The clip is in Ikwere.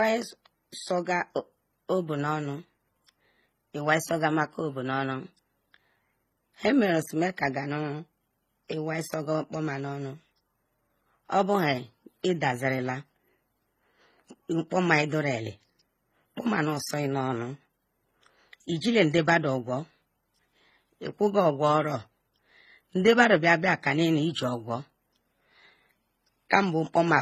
so gal obonu nu ham meren si maker iwai soga l oval nuonu obo ma idazirila mpoma nu so nu onu ijila nde badu ogor isina qwar quar oro nde bador babia ka nu iji ba